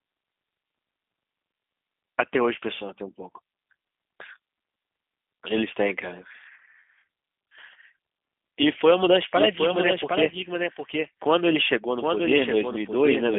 Até hoje o pessoal tem um pouco. Eles têm, cara. E foi uma mudança de paradigma, né? Porque Quando ele chegou no poder, em 2002, né,